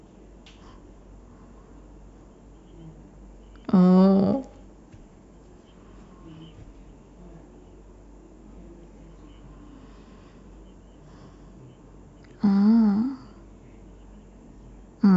oh ah